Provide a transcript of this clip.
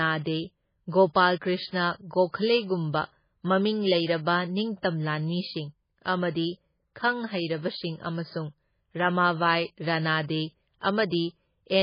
ꯔꯥꯅꯥꯗꯦ, ꯒꯣꯄꯥꯜ ꯀ꯭ꯔꯤꯁꯅ ꯒꯣꯈꯂꯦꯒꯨꯝꯕ ꯃꯃꯤꯡ ꯂꯩꯔꯕ ꯅꯤꯡꯇꯝ ꯂꯥꯟꯃꯤꯁꯤꯡ ꯑꯃꯗꯤ ꯈꯪꯍꯩꯔꯕꯁꯤꯡ ꯑꯃꯁꯨꯡ ꯔꯥꯃꯥꯕꯥꯏ ꯔꯥꯅꯥꯗꯦ, ꯑꯃꯗꯤ